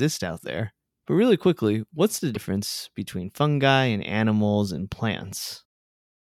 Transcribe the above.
exist out there. But really quickly, what's the difference between fungi and animals and plants?